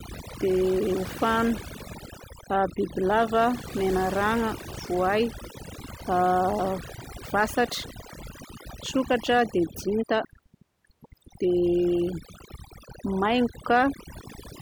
dia hofagna, bibilava, menaragna, voay, vasatra, sokatra dia dinta dia maingoka